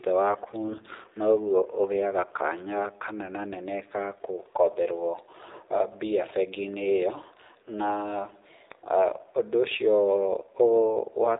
waku noguo ũgĩaga kanya kanenanene ga gũkomberwo mbia bengi-inĩ ĩyo, na ũndũ ũcio